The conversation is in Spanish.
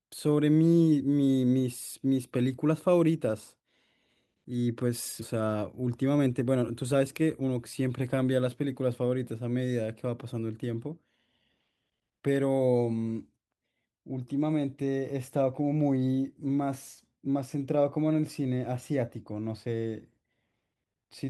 sobre mi, mi- mis, mis películas favoritas. Y pues, sea, últimamente, bueno, tú sabes que uno siempre cambia las películas favoritas a medida que va pasando el tiempo, pero mm, últimamente he estado como muy más, más centrado como en el cine asiático. No sé si